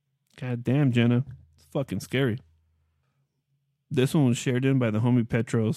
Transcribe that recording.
God damn, Jenna. It's fucking scary. This one was shared in by the homie Petros.